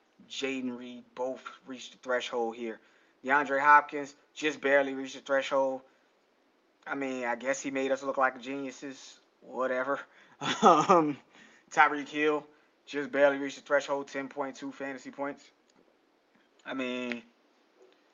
Jayden Reed both reached the threshold here. DeAndre Hopkins just barely reached the threshold. I mean, I guess he made us look like geniuses, whatever. um, Tyreek Hill just barely reached the threshold, 10.2 fantasy points. I mean,